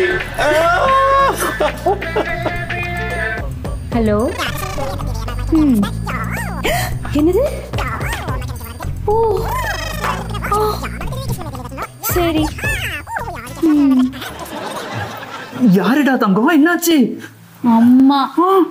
hello என்னது ஓ சரி யாருடா தங்கம் என்னாச்சு அம்மா